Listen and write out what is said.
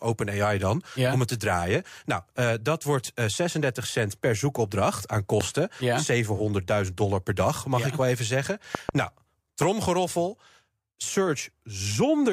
OpenAI dan, om het te draaien. Nou, eh, dat wordt 36 eh, cent per zoekopdracht aan kosten. Ja. 700.000 dollar per dag, mag ik wel even zeggen. Nou, tromgeroffel. Search zonder